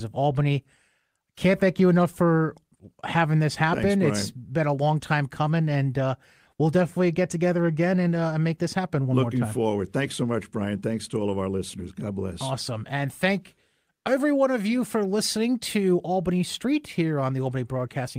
of Albany. Can't thank you enough for having this happen. Thanks, it's been a long time coming, and uh, we'll definitely get together again and uh, make this happen one Looking more time. forward. Thanks so much, Brian. Thanks to all of our listeners. God bless. Awesome. And thank every one of you for listening to Albany Street here on the Albany Broadcasting